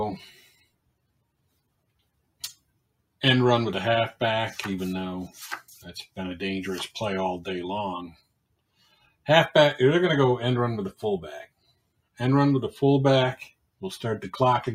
end run with a halfback, even though that's been a dangerous play all day long. Halfback, they're going to go end run with a fullback. End run with a fullback. We'll start the clock